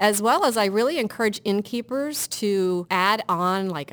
as well as I really encourage innkeepers to add on like a